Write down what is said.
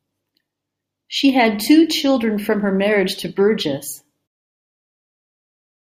She had two children from her marriage to Burgess.